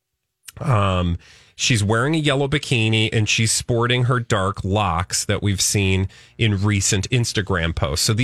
Um, she's wearing a yellow bikini and she's sporting her dark locks that we've seen in recent Instagram posts. So